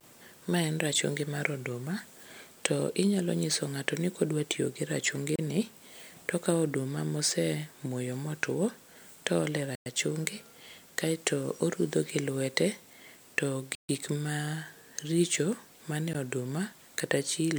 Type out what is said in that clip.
Mae en rachungi mar oduma, to inyalo nyiso ng'ato ni kodwatiyo gi rachungini to okawo oduma ma osemoyo motwo toolo e rachungi kaeto orudho gi lwete to gikmaricho mane oduma kata chilo